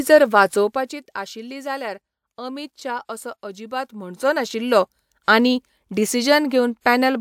जर वाचोवपाचीत आशिल्ली जाल्यार अमीत शा असो अजिबात म्हणचो नाशिल्लो आनी डिसिजन घेवन पॅनल